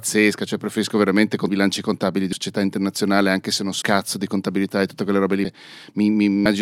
pazzesca, cioè preferisco veramente bilanci contabili di società internazionale anche se non so cazzo di contabilità e tutte quelle robe lì mi, mi, mi immagino